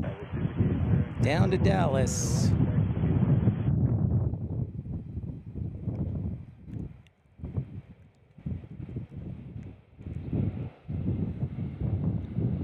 Down to Dallas.